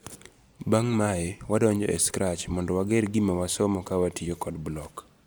Bang' mae, wadonjo e Scratch mondo wager gima wasomo ka watiyo kod Block.